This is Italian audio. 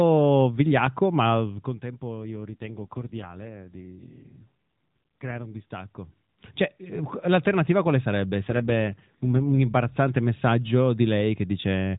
modo vigliacco ma al contempo io ritengo cordiale eh, di creare un distacco. Cioè, eh, l'alternativa quale sarebbe? Sarebbe un, un imbarazzante messaggio di lei che dice...